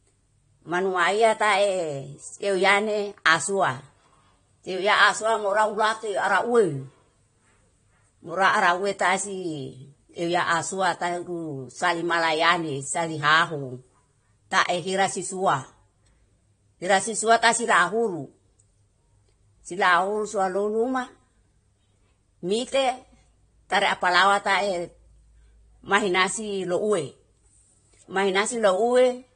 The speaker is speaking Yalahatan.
Manuaia tae seuyane ahsua, seu yaa ahsua moraullah ate araue, mora araue tasi euw ya ahsua tau uru salemalayane salihahu taehira sisua rira sesua tasira huru silau sualoluma mite tare apalawa tae mahinasi louwe mahinasi louwe